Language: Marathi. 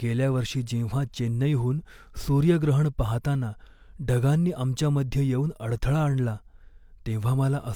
गेल्या वर्षी जेव्हा चेन्नईहून सूर्यग्रहण पाहताना ढगांनी आमच्यामध्ये येऊन अडथळा आणला तेव्हा मला